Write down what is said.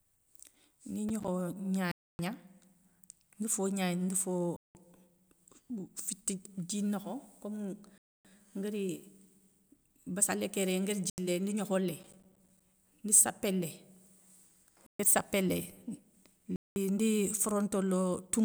Ndi gnokho gnagna, ndi fo gnagna ndi fo fiti dji nokho, kom nguéri bassalé ké réy, nguéri dji léy. ndi gnokho léy, ndi sapé léy, nguéri sapé ley li ndi foronto lo toungo